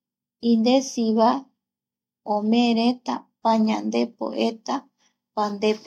indesiva omee reta pañandepo eta pandepo